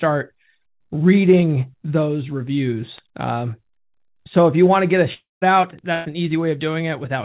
start reading those reviews. Um, so if you want to get a out, that's an easy way of doing it without